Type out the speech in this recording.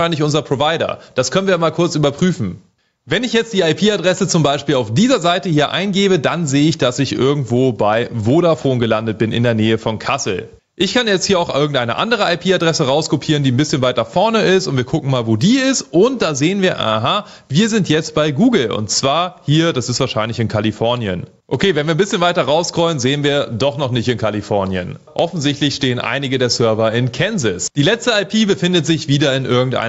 unser Provider. Das können wir mal kurz überprüfen. Wenn ich jetzt die IP-Adresse zum Beispiel auf dieser Seite hier eingebe, dann sehe ich, dass ich irgendwo bei Vodafone gelandet bin in der Nähe von Kassel. Ich kann jetzt hier auch irgendeine andere IP-Adresse rauskopieren, die ein bisschen weiter vorne ist und wir gucken mal, wo die ist. Und da sehen wir, aha, wir sind jetzt bei Google und zwar hier, das ist wahrscheinlich in Kalifornien. Okay, wenn wir ein bisschen weiter rausscrollen, sehen wir doch noch nicht in Kalifornien. Offensichtlich stehen einige der Server in Kansas. Die letzte IP befindet sich wieder in irgendeinem